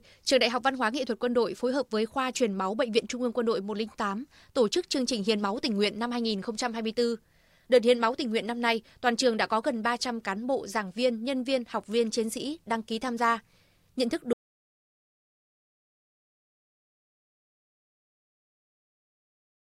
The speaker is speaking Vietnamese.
Trường Đại học Văn hóa Nghệ thuật Quân đội phối hợp với khoa truyền máu Bệnh viện Trung ương Quân đội 108 tổ chức chương trình hiến máu tình nguyện năm 2024 Đợt hiến máu tình nguyện năm nay, toàn trường đã có gần 300 cán bộ, giảng viên, nhân viên, học viên, chiến sĩ đăng ký tham gia. Nhận thức đúng